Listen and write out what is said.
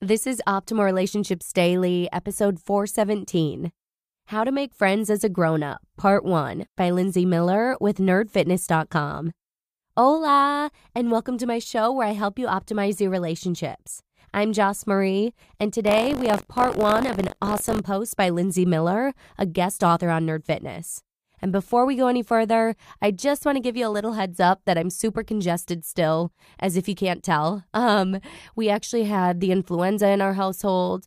This is Optimal Relationships Daily, episode 417 How to Make Friends as a Grown Up, Part 1 by Lindsay Miller with nerdfitness.com. Hola, and welcome to my show where I help you optimize your relationships. I'm Joss Marie, and today we have part one of an awesome post by Lindsay Miller, a guest author on Nerd Fitness. And before we go any further, I just want to give you a little heads up that I'm super congested still, as if you can't tell. Um, we actually had the influenza in our household,